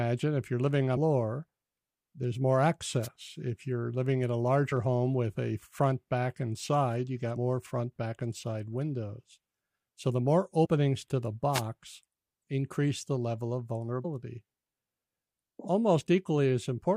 imagine, if you're living on floor, there's more access. If you're living in a larger home with a front, back, and side, you got more front, back, and side windows. So the more openings to the box increase the level of vulnerability almost equally as important